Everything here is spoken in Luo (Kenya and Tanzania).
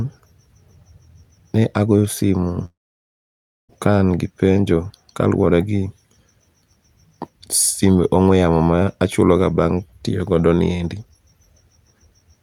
Ne agoyo simu kaangi penjo kaluwore gi simb ong'we yamo ma achuloga bang' tiogodo niendi.